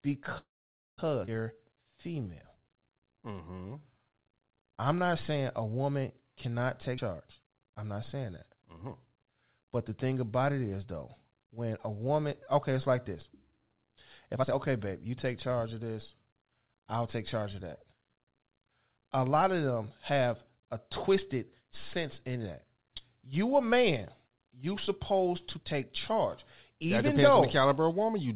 because they're female. Mm-hmm. I'm not saying a woman cannot take charge. I'm not saying that. Mm-hmm. But the thing about it is, though, when a woman, okay, it's like this. If I say, okay, babe, you take charge of this, I'll take charge of that. A lot of them have a twisted sense in that. You a man, you supposed to take charge. Even that depends though, on the caliber of woman you